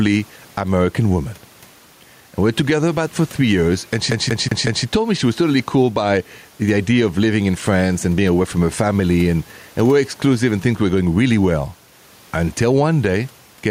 American woman. And we were together about for three years, and she told me she was totally cool by the idea of living in France and being away from her family, and, and we're exclusive and things were going really well. Until one day,